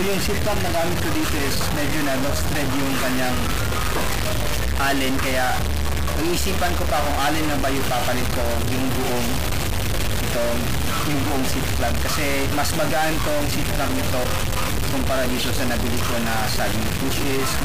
yung seat clamp na gamit ko dito is medyo na lost thread yung kanyang allen. Kaya, pag-iisipan ko pa kung allen na ba yung papalit ko yung buong itong yung buong seat clamp. Kasi, mas magaan tong seat clamp nito kumpara dito sa nabili ko na Sagmi, which is